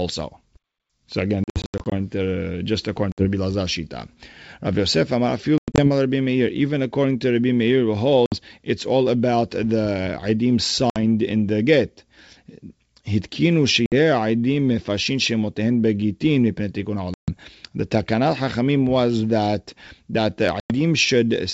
also. So again, this is according to, just according Rabbi Lazar Shita. Rav Yosef Amar Rabbi Meir. Even according to Rabbi Meir, holds it's all about the idim signed in the get. The תקנת Hachamim was that, that the Idim should